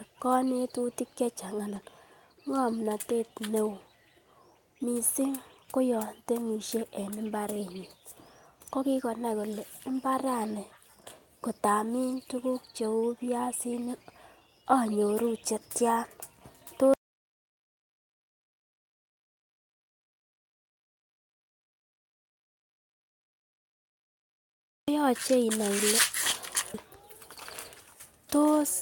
konetutik che chang anan kogikonyor ng'omnatet eo mising ko yon temeisie en mbarenyin, ko kigonai kole mbarani kotamin tuguk cheu biasinik anyoru che tyan tot yoche inai ile tos